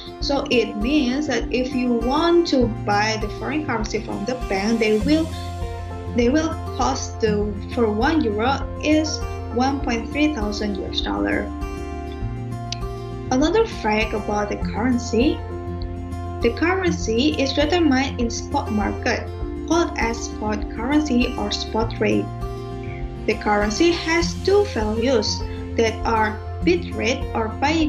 So it means that if you want to buy the foreign currency from the bank, they will they will cost the, for one euro is 1.3 thousand US dollar. Another fact about the currency the currency is determined in spot market called as spot currency or spot rate. The currency has two values that are bid rate or buying